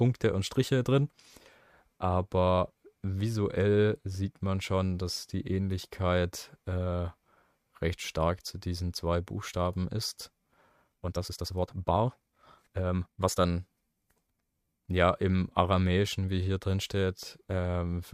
Punkte und Striche drin. Aber visuell sieht man schon, dass die Ähnlichkeit äh, recht stark zu diesen zwei Buchstaben ist. Und das ist das Wort Bar, ähm, was dann ja im Aramäischen, wie hier drin steht, ähm,